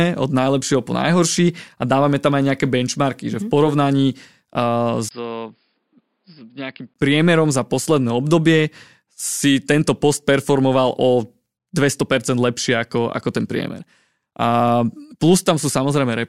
od najlepšieho po najhorší a dávame tam aj nejaké benchmarky, že v mhm. porovnaní uh, s, s nejakým priemerom za posledné obdobie si tento post performoval o 200% lepšie ako, ako ten priemer. A plus tam sú samozrejme